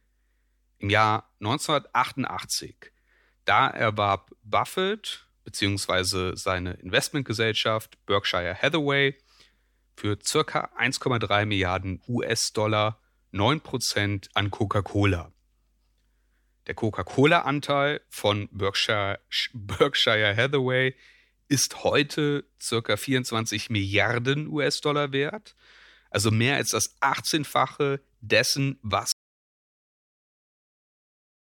Im Jahr 1988, da erwarb Buffett bzw. seine Investmentgesellschaft Berkshire Hathaway für ca. 1,3 Milliarden US-Dollar 9% an Coca-Cola. Der Coca-Cola-Anteil von Berkshire, Berkshire Hathaway ist heute circa 24 Milliarden US-Dollar wert, also mehr als das 18-fache dessen, was